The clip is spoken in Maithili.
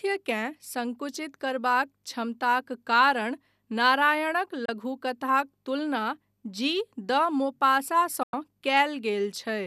कथ्यकेँ संकुचित करबाक क्षमताक कारण नारायणक लघुकथाक तुलना जी द मोपासाँसँ कयल गेल छै।